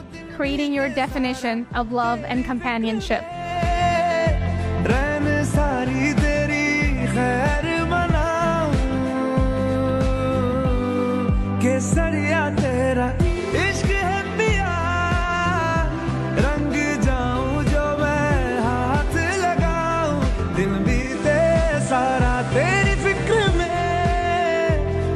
creating your definition of love and companionship.